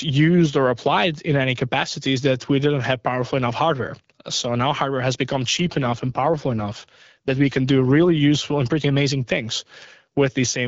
used or applied in any capacity is that we didn't have powerful enough hardware. So now hardware has become cheap enough and powerful enough that we can do really useful and pretty amazing things with these same